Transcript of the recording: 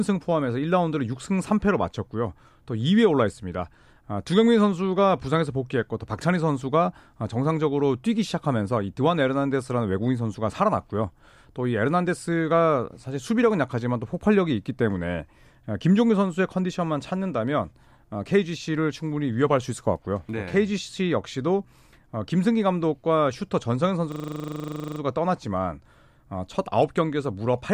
포함해서 1라운드를 6승 3패로 마쳤고요. 또 2위에 올라 있습니다. 아, 두경민 선수가 부상에서 복귀했고 또 박찬희 선수가 아, 정상적으로 뛰기 시작하면서 이 드완 에르난데스라는 외국인 선수가 살아났고요. 또 이 에르난데스가 사실 수비력은 약하지만 또 폭발력이 있기 때문에 아, 김종규 선수의 컨디션만 찾는다면 KGC를 아, 충분히 위협할 수 있을 것 같고요. 네. KGC 역시도 어, 김승기 감독과 슈터 전성현 선수가 떠났지만 어, 첫 9경기에서 무려